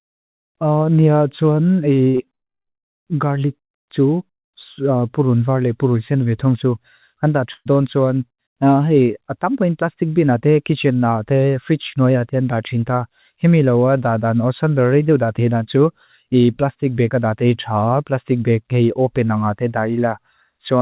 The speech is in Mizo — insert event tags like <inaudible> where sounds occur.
Nia tsuan i <hesitation> garlit tsu purun varle purusen vetong su. Anda txaddon tsuan. Hei, atampein plastik bin ate, kitchen ate, fridge noi ate anda txinta. Himi lawa dadan osambe reidiu dati na tsu i plastik beka dati i txa, plastik beka i open ang ate daila. Tsuan